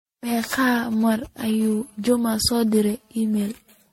meqo mar ayuu juma isoo direy iimayl